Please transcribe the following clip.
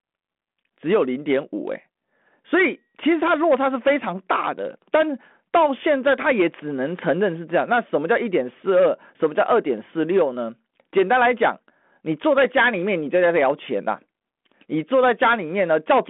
只有零点五，哎。所以其实它落差是非常大的，但到现在他也只能承认是这样。那什么叫一点四二？什么叫二点四六呢？简单来讲，你坐在家里面，你就在聊钱呐。你坐在家里面呢，照主